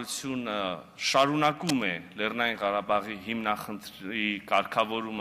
հանրությունը շարունակում է Լեռնային Ղարաբաղի հիմնախնդրի կարգավորումը